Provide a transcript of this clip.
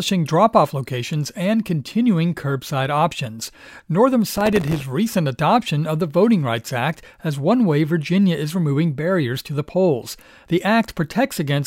drop off locations, and continuing curbside options. Northam cited his recent adoption of the Voting Rights Act as one way Virginia is removing barriers to the polls. The act protects against